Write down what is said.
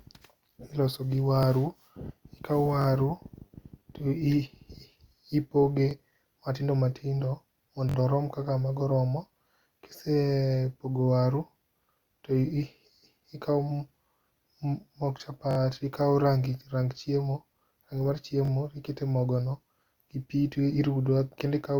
iloso gi waru ikawo waru to ipoge matindo matindo mondo orom kaka mago romo. Kisepogo waru to i ikawo mok chapat ,ikawo rangi rang chiemo rangi mar chiemo ikete mogo no gi pii tirudo kendi kawo